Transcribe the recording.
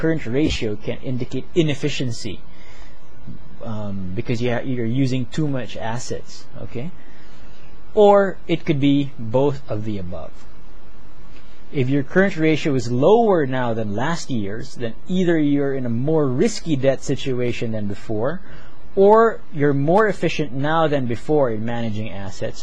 current ratio can indicate inefficiency um, because you you're using too much assets. Okay or it could be both of the above. If your current ratio is lower now than last year's, then either you're in a more risky debt situation than before, or you're more efficient now than before in managing assets,